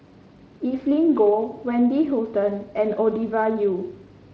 Evelyn Goh Wendy Hutton and Ovidia Yu